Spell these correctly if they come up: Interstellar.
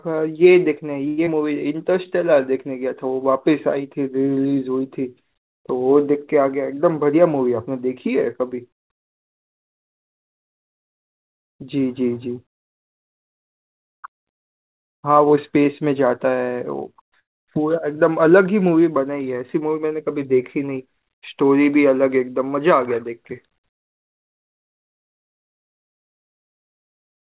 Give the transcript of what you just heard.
का ये देखने ये मूवी इंटरस्टेलर देखने गया था वो वापस आई थी रिलीज हुई थी तो वो देख के आ गया एकदम बढ़िया मूवी आपने देखी है कभी जी जी जी हाँ वो स्पेस में जाता है वो पूरा एकदम अलग ही मूवी बनाई है ऐसी मूवी मैंने कभी देखी नहीं स्टोरी भी अलग एकदम मजा आ गया देख के